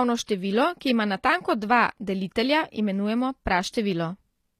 število, ki ima natanko dva delitelja, imenujemo praštevilo.